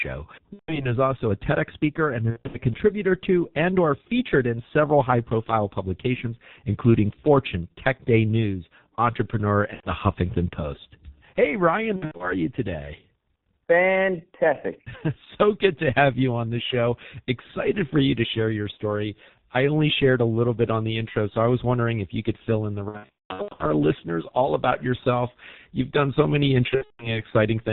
show. is also a TEDx speaker and has been a contributor to and or featured in several high-profile publications, including Fortune, Tech Day News, Entrepreneur, and The Huffington Post. Hey, Ryan, how are you today? Fantastic. so good to have you on the show. Excited for you to share your story. I only shared a little bit on the intro, so I was wondering if you could fill in the rest. Tell our listeners all about yourself. You've done so many interesting and exciting